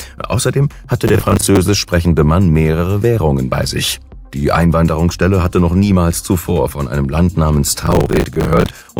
Außerdem hatte der französisch sprechende Mann mehrere Währungen bei sich. Die Einwanderungsstelle hatte noch niemals zuvor von einem Land namens Tauret gehört